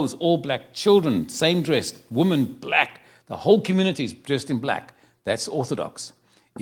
all black, children, same dress, women, black, the whole community is dressed in black. That's Orthodox.